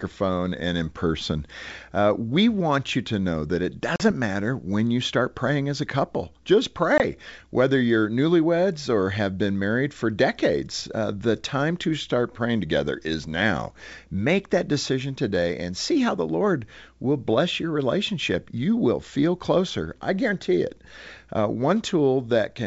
microphone and in person. Uh, we want you to know that it doesn't matter when you start praying as a couple. Just pray. Whether you're newlyweds or have been married for decades, uh, the time to start praying together is now. Make that decision today and see how the Lord will bless your relationship. You will feel closer. I guarantee it. Uh, one tool that can